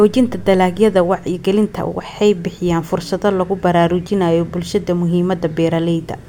Xoojinta Dalagyada Wacyigelinta waxay bixiyaan fursado lagu baraarujinayo bulshada muhiimada beeralayda.